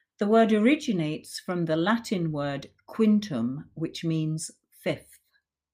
The word originates from the Latin word "quintum", which means "fifth".